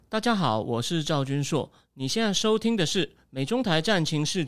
大家好，我是赵君硕。你现在收听的是美中台战情室